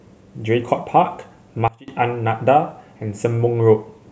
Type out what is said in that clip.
Draycott Park Masjid An Nahdhah and Sembong Road